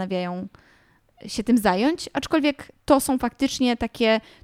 postanawiają się tym zająć, aczkolwiek to są faktycznie takie